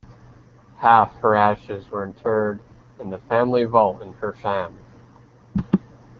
Half her ashes were interred in the family vault in Hersham.